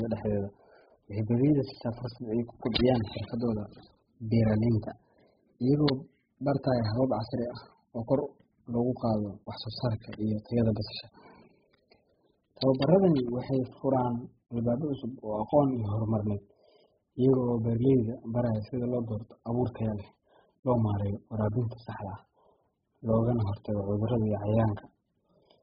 dexdedha, waxay beeraleyda siisaa fursad ay ku kobciyaan xirfadahooda beeralaynta, iyagoo bartaya habab casri ah oo kor loogu qaado wax soo saarka iyo tayada basasha. Tababaradani waxay furaan albaabo cusub oo aqoon iyo horumarineed, iyaga oo beeraleyda baraya sida loo doorto abuur tayo leh, loo maareeyo waraabinta saxda ah, loogana hortago cudurrada iyo cayayaanka.